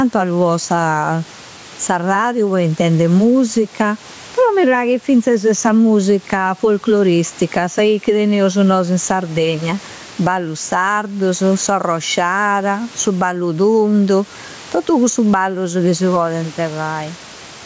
tanto alluo sa sa radiu po intendi musica. Poi mi praghi finzese sa musica folcloriistica, sa ca chi teneusu nosu in Sardegna. Ballu sardusu, s'orrosciada, su ballu tundu. Tottu cussu ballusu ca si poente fai.